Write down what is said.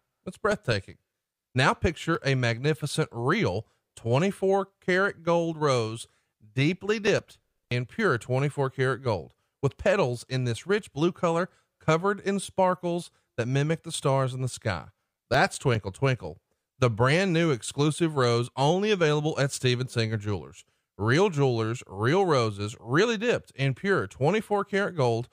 It's breathtaking. Now picture a magnificent, real 24 karat gold rose, deeply dipped in pure 24 karat gold, with petals in this rich blue color covered in sparkles that mimic the stars in the sky. That's Twinkle Twinkle, the brand new exclusive rose only available at Steven Singer Jewelers real jewelers, real roses, really dipped in pure 24 karat gold